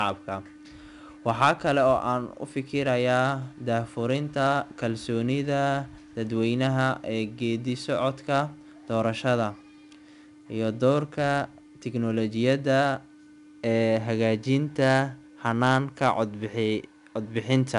shacabka. Waxa kale oo aan u fekerayaa daahfurinta, kalsoonida dadweynaha ee geeddi-socodka doorashada, iyo doorka tignoolajiyadda ee hagaajinta hannaanka codbixinta.